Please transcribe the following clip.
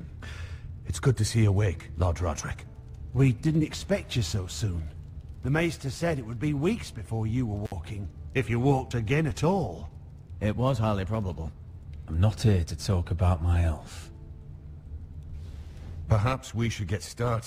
it's good to see you awake, Lord Rodrik. We didn't expect you so soon. The Maester said it would be weeks before you were walking, if you walked again at all. It was highly probable. I'm not here to talk about my elf. Perhaps we should get started.